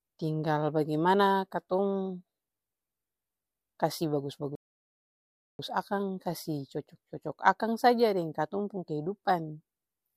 Tinggal bagimana katong kasi bagus-bagus akang, kasi cocok-cocok akang saja deng katong pung kehidupan.